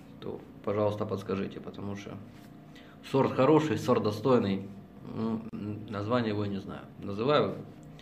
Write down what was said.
то, пожалуйста, подскажите, потому что Сорт хороший, сорт достойный. Ну, название его не знаю. Называю